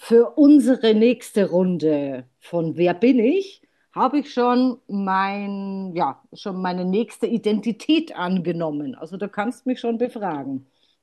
für unsere nächste Runde von Wer bin ich, habe ich schon mein, ja, schon meine nächste Identität angenommen. Also du kannst mich schon befragen.